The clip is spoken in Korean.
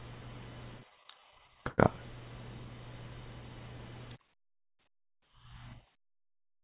그러니까